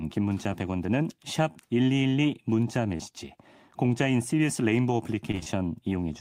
긴 문자 100원 드는 샵 1212 문자 메시지, 공짜인 CBS 레인보우 애플리케이션 이용해